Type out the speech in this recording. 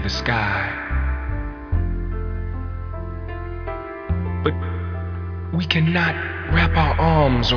the sky. We cannot wrap our arms